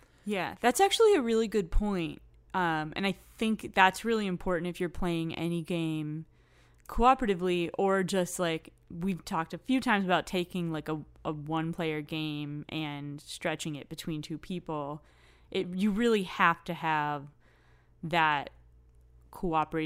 Yeah, that's actually a really good point. Um, and I think that's really important if you're playing any game cooperatively or just like we've talked a few times about taking like a, a one player game and stretching it between two people it you really have to have that cooperation